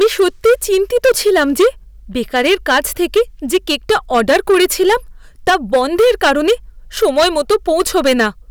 সত্যিই চিন্তিত ছিলাম যে বেকারের কাছ থেকে যে কেকটা অর্ডার করেছিলাম তা বনধের কারণে সময়মতো পৌঁছাবে না।